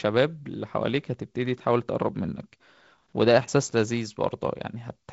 الشباب اللي حواليك هتبتدي تحاول تقرب منك وده إحساس لذيذ برضه يعني